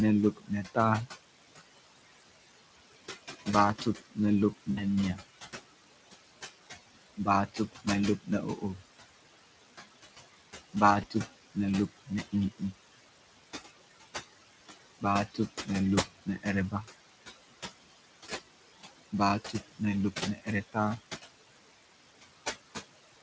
ne lóp ne tàà, baa-tüp ne nyi-a, baa-tüp ne lop ne oõõh, baa-tüp ne lop ne èretàà, baa-tüp ne